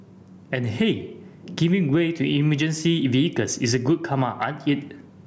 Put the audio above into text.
and hey giving way to emergency in vehicles is good karma ain't it